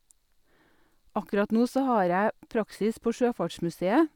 Akkurat nå så har jeg praksis på Sjøfartsmuseet.